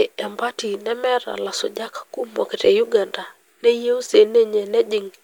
empati nemeeta lasujak kumok te Uganda neyieu siininye nejing'